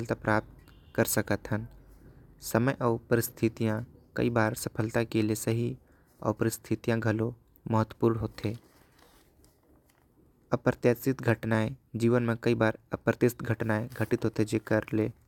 प्राप्त कर सकत हन समय आऊ। प्रस्तुतियां कई बार सफलता के सही आऊ परिस्थितियों गोलों महत्वपूर्ण होते। अप्रत्याशित खतना कई बार अप्रत्याशित घटनाएं। जेकर ले